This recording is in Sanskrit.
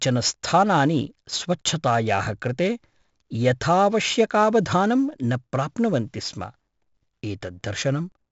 स्थानानि स्वच्छतायाः कृते यथाऽऽवश्यकावधानं न प्राप्नुवन्ति स्म, एतद्दर्शनं